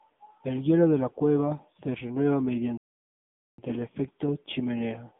El hielo de la cueva se renueva mediante el efecto chimenea.